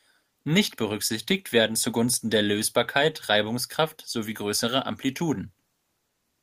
Nicht berücksichtigt werden zugunsten der Lösbarkeit Reibungskraft sowie größere Amplituden.